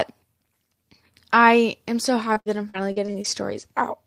I am so happy that I'm finally getting these stories out.